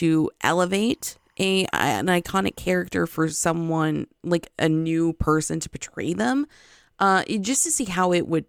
to elevate a an iconic character for someone like a new person to portray them uh, just to see how it would